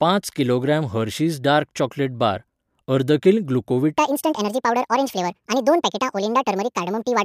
पांच kilogram Hershey's dark chocolate bar, अर्द kilo Glucovita instant energy powder orange flavour आनी दोन पॅकेटां ओलिंडा टर्मरीक कार्डमम टी वाडय.